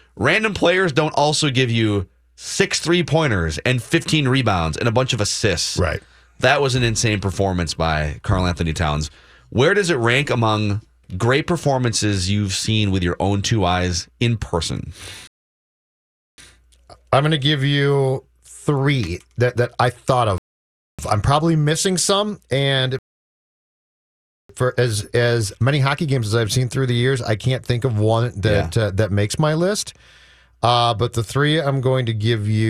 Random players don't also give you six three pointers and 15 rebounds and a bunch of assists. Right. That was an insane performance by Karl-Anthony Towns. Where does it rank among great performances you've seen with your own two eyes in person? I'm going to give you three that, that I thought of. I'm probably missing some, and for as as many hockey games as I've seen through the years, I can't think of one that yeah. uh, that makes my list. Uh, but the three I'm going to give you